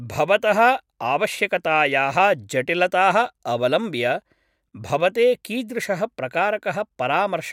भवतः आवश्यकतायाः जटिलताः अवलम्ब्य भवते कीदृशः प्रकारकः परामर्शकः